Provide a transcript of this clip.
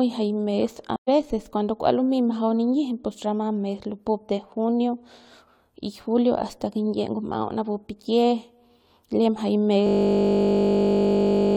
jay mes a veces cuando kua lumey majau ninyiji pus rama mes lupup de junio y julio asta kinyie ngum'au napu pikie lem jay mes